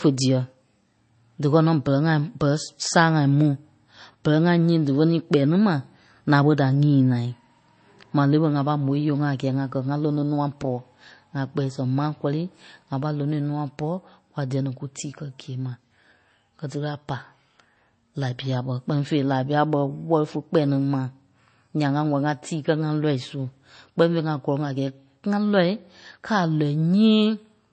fé diɛ. Díkɛ nɔ bɛrɛi ŋa, bɛrɛi si- si- saa ŋa mu. Bɛrɛi ŋai nyii dífe ní kpɛɛ ní mai naa ɓé da ǹyîi naa. Mai le ɓe ŋa pâi môi yɔ ŋa kɛ ŋa kɛ́ ŋa lóno nûa pɔ. Ŋa kpɛɛ sɛŋ mai kɔri, ŋa pâi lonoi nûa pɔ kwa dia ní kútíi kɛ́ gîe ma. Gɛ tela pai Laibia bɛi, kpɛ́ni fêi Laibia ɓɔrɛ wɛli fé kpɛɛ ní mai. Ǹyaŋ ŋa wɛ̀li ŋa tíi kɛ́ ŋa lɔii su, kpɛ́ni fêi ŋa gɔlɔŋ a gɛɛ ŋa lɔii káa a lɔ́ii nyii